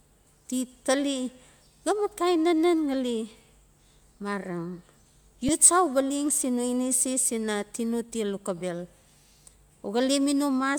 ti tali xa nat kain nanen ngali mareng u cha uba leng sin no ineses ina tino tia lo kobel. U xale mi no max